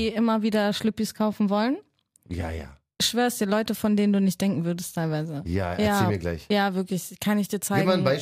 immer wieder Schlüppis kaufen wollen. Ja, ja schwör's dir, Leute, von denen du nicht denken würdest teilweise. Ja, erzähl ja, mir gleich. Ja, wirklich, kann ich dir zeigen. Gib mal ein Beispiel.